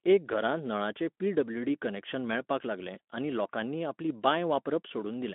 एक घरांत नळाचें पी.डब्ल्यू.डी. कनॅक्शन मेळपाक लागलें आनी लोकांनी आपली बांय वापरप सोडून दिलें.